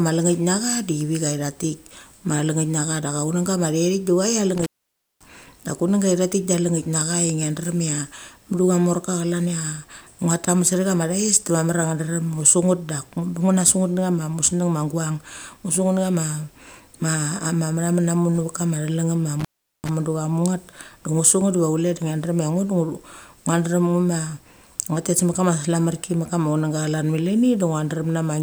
malengeik nacha de chavicha. vtha thick ma lengeik nahca de chung ma thecha thit de chora lengeik dek kunga i tha tik de alengeik nacha ingia dremcha musu cha morka chlan ia ngia tamen aethe chamachaes diva mamar ngu seit duk bes agu suneit nachama museng ma nech ma mechamen na muk ng vek kama thelengem ma mudu cha munget de ngusuneit diva chule ngia drem ngo du ngia drem uguma ngia tet se mek kama slamerki nek ka ma chunga chlan melanie du ngia drem nama